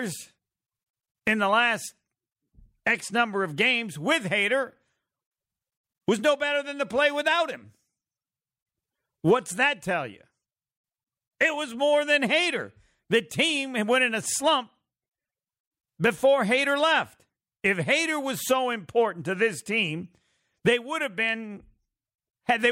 in the last X number of games with Hader was no better than the play without him. What's that tell you? It was more than Hader. The team went in a slump before Hader left. If Hader was so important to this team, they would have been had they